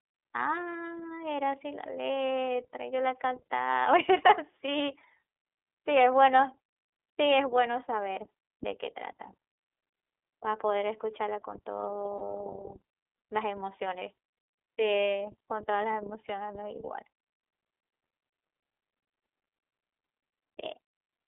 ah, era así la letra, yo la cantaba, era así. Sí, es bueno, sí, es bueno saber de qué trata, para poder escucharla con todas las emociones, sí, con todas las emociones, no igual. Sí,